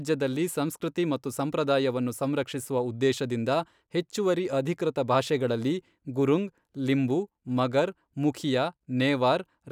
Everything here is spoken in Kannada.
ರಾಜ್ಯದಲ್ಲಿ ಸಂಸ್ಕೃತಿ ಮತ್ತು ಸಂಪ್ರದಾಯವನ್ನು ಸಂರಕ್ಷಿಸುವ ಉದ್ದೇಶದಿಂದ ಹೆಚ್ಚುವರಿ ಅಧಿಕೃತ ಭಾಷೆಗಳಲ್ಲಿ ಗುರುಂಗ್, ಲಿಂಬು, ಮಗರ್, ಮುಖಿಯಾ, ನೇವಾರ್,